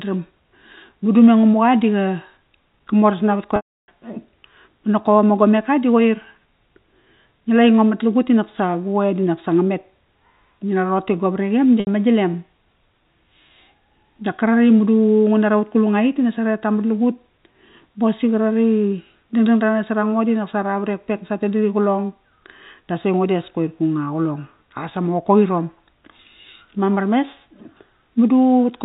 kumadaram. Madu me Ngamuqa diaqa, ka morasna vat ko Nokov ama gomeka da qoir. Ngi la i ngomat lagut ti naksa gu qoe di naksa ngamet. Ngila roqote go vreqem di ama gilem. Da karane i mudu ngu nara ut ulungait ti na sa raer tamat lagut. Ba qosi qarare i dangdang nara nasara ngo di nak sara vrekpek, sa roqote din ri qlong. Das aingo dias koir ku nga qlong. As ama qokoqirom. Mamar mes madu vat